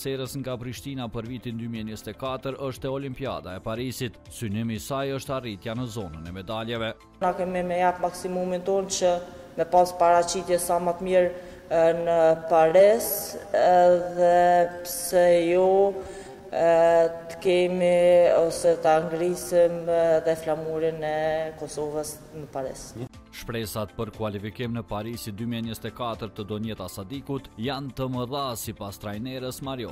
bokserës nga Prishtina për vitin 2024 është e Olimpiada e Parisit. Synimi saj është arritja në zonën e medaljeve. Na kemi me japë maksimumin tonë që me pas paracitje sa më të mirë në Paris dhe pse jo të kemi ose të angrisim dhe flamurin e Kosovës në Paris. Shpresat për kualifikim në Parisi 2024 të Donjeta Sadikut janë të mëdha si pas trajnerës Mariola